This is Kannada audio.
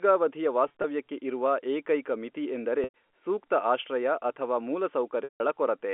ದೀರ್ಘಾವಧಿಯ ವಾಸ್ತವ್ಯಕ್ಕೆ ಇರುವ ಏಕೈಕ ಮಿತಿ ಎಂದರೆ, ಸೂಕ್ತ ಆಶ್ರಯ ಅಥವಾ ಮೂಲ ಸೌಕರ್ಯಗಳ ಕೊರತೆ.